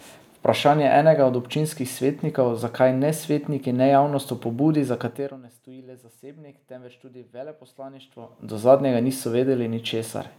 Vprašanje enega od občinskih svetnikov, zakaj ne svetniki ne javnost o pobudi, za katero ne stoji le zasebnik, temveč tudi veleposlaništvo, do zadnjega niso vedeli ničesar,